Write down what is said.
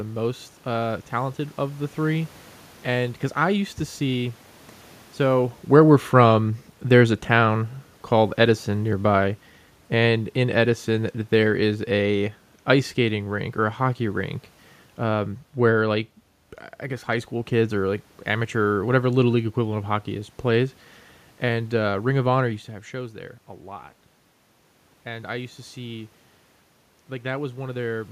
most uh, talented of the three. And because I used to see, so where we're from, there's a town called Edison nearby, and in Edison there is a ice skating rink or a hockey rink, um, where like I guess high school kids or like amateur whatever little league equivalent of hockey is plays, and uh, Ring of Honor used to have shows there a lot, and I used to see like that was one of their